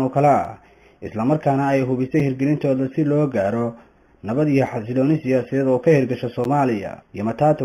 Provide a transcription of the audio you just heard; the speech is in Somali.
oo kale ah isla markaana ay hubisay hirgelintooda si loo gaaro nabad iyo xasilooni siyaasadeed oo ka hirgasha soomaaliya iyo mataata